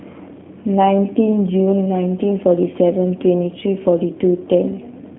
nineteen Jun nineteen forty seven twenty three forty two ten